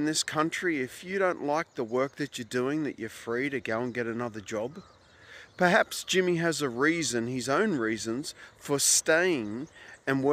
this country, if you don't like the work that you're doing, that you're free to go and get another job? Perhaps Jimmy has a reason, his own reasons, for staying and